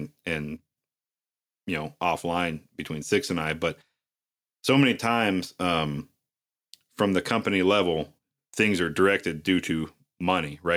and you know offline between Six and I, but so many times um, from the company level, things are directed due to money, right?